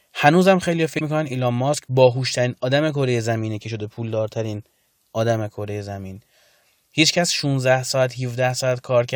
هنوزم خیلی فکر میکنن ایلان ماسک باهوشترین آدم کره زمینه که شده پولدارترین آدم کره زمین هیچکس 16 ساعت 17 ساعت کار